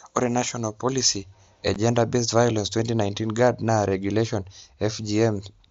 ore national policy e gender based violence 2019 guide naa regulation